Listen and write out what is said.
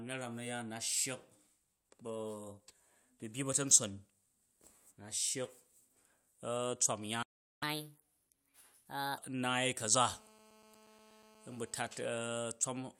na̱ram na̱yaan n na sshek ba̱-byibyip a̱ta̱ntson, nna sshak tswam nyaai n naai ka̱za nbu̱tat tswam